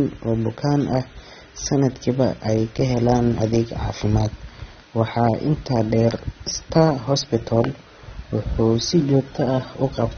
oo bukaan ah sanadkiiba ay ka helaan adeeg caafimaad. Waxaa intaa dheer, Star Hospital wuxuu si joogto ah u qabtaa